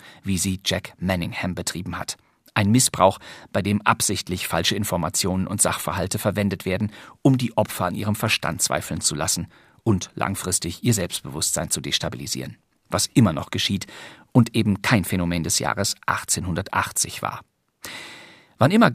wie sie Jack Manningham betrieben hat. Ein Missbrauch, bei dem absichtlich falsche Informationen und Sachverhalte verwendet werden, um die Opfer an ihrem Verstand zweifeln zu lassen und langfristig ihr Selbstbewusstsein zu destabilisieren. Was immer noch geschieht und eben kein Phänomen des Jahres 1880 war. Wann immer